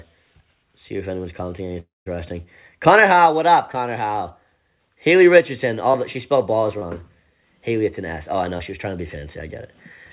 Let's see if anyone's commenting anything interesting. Connor Howe, what up, Connor Howe? Haley Richardson, all the, she spelled balls wrong. Haley, it's an S. Oh, I know. She was trying to be fancy. I get it.